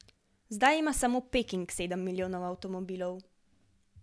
Zdaj ima samo Peking sedem milijonov avtomobilov.